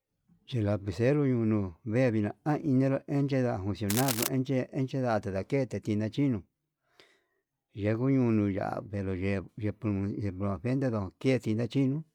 che lapicero yunu vee vina anguinro chetonro, nda funcionar echedatuu ndakete ndina chino'o yenguu yunu ya'a pero yenguo nde plumu ndenakende ya'a chinuu.